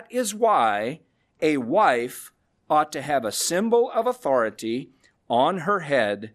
is why a wife ought to have a symbol of authority on her head